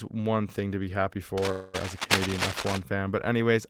one thing to be happy for as a Canadian F1 fan. But anyways,